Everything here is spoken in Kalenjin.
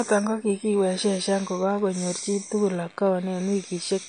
Noto kiiwezeshanani ko ka ko n yoor chii tugul account eng wikisiek